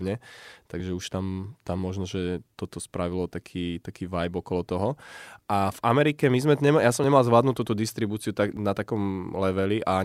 Takže už tam, tam možno, že toto spravilo taký, taký vibe okolo toho. A v Amerike my sme, nema, ja som nemal zvládnuť túto distribúciu tak, na takom leveli a